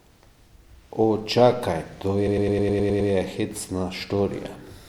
O, čakaj, to je hecna štorija.